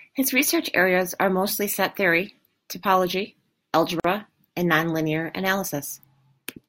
His research areas are mostly set theory, topology, algebra and nonlinear analysis.